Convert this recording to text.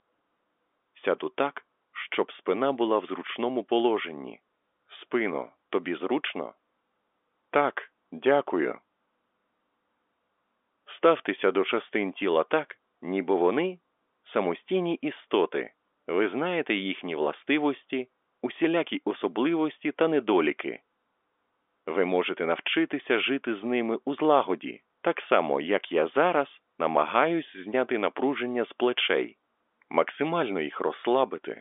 Сяду так, щоб спина була в зручному положенні. Спино, тобі зручно? Так, дякую. Ставтеся до частин тіла так, ніби вони самостійні істоти. Ви знаєте їхні властивості, усілякі особливості та недоліки. Ви можете навчитися жити з ними у злагоді, так само, як я зараз намагаюсь зняти напруження з плечей, максимально їх розслабити.